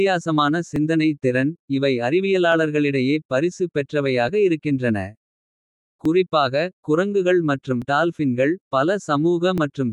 வித்தியாசமான சிந்தனை திறன். இவை அறிவியலாளர்களிடையே பரிசு பெற்றவையாக. இருக்கின்றன குறிப்பாக குரங்குகள் மற்றும் டால்ஃபின்கள். பல சமூக மற்றும்